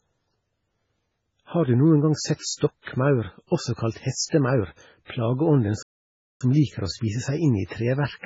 Har du noen gang sett stokkmaur, også kalt hestemaur, plageånden som liker å spise seg inn i treverket?